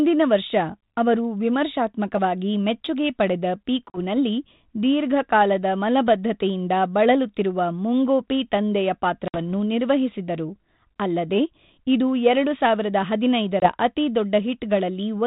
ಮುಂದಿನ ವರ್ಷ, ಅವರು ವಿಮರ್ಶಾತ್ಮಕವಾಗಿ ಮೆಚ್ಚುಗೆ ಪಡೆದ 'ಪಿಕು'ನಲ್ಲಿ ದೀರ್ಘಕಾಲದ ಮಲಬದ್ಧತೆಯಿಂದ ಬಳಲುತ್ತಿರುವ ಮುಂಗೋಪಿ ತಂದೆಯ ಪಾತ್ರವನ್ನು ನಿರ್ವಹಿಸಿದರು, ಅಲ್ಲದೆ ಇದು ೨೦೧೫ ಅತಿದೊಡ್ಡ ಹಿಟ್‌ಗಳಲ್ಲಿ